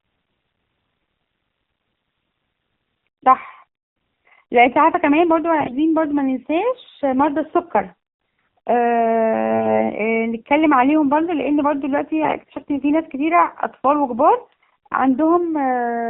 صح لا انت عارفه كمان برضو عايزين برضو ما ننساش مرضى السكر آه آه نتكلم عليهم برضو لان برضو دلوقتي اكتشفت ان في ناس كتيره اطفال وكبار عندهم